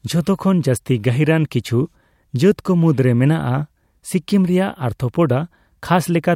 ᱡᱷᱚᱛᱚᱠᱷᱚᱱ ᱡᱟᱹᱥᱛᱤ ᱜᱟᱹᱦᱤᱨ ᱟᱱ ᱠᱤᱪᱷᱩ ᱡᱟᱹᱛ ᱠᱚ ᱢᱩᱫᱨᱮ ᱢᱮᱱᱟᱜᱼᱟ ᱥᱤᱠᱤᱢ ᱨᱮᱭᱟᱜ ᱟᱨᱛᱷᱳᱯᱚᱰᱟ, ᱠᱷᱟᱥ ᱞᱮᱠᱟᱛᱮ